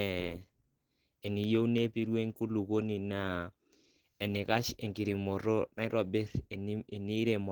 naa eniyieu nepiru enkulupuoni naa enikash enkirimoto naitobir tenirem